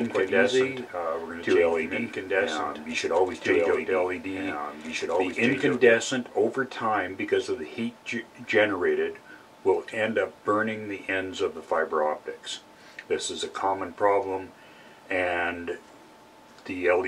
quite easy. Uh, we're going to change from incandescent to LED. Um, you should always change out to LED. The incandescent over time, because of the heat generated, will end up burning the ends of the fiber optics. This is a common problem and the